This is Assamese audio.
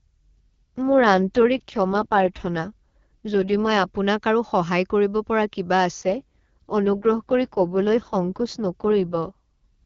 মোৰ আন্তৰিক ক্ষমা প্ৰাৰ্থনা! যদি মই আপোনাক আৰু সহায় কৰিব পৰা কিবা আছে, অনুগ্ৰহ কৰি ক'বলৈ সংকোচ নকৰিব।